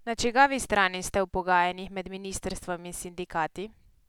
Na čigavi strani ste v pogajanjih med ministrstvom in sindikati?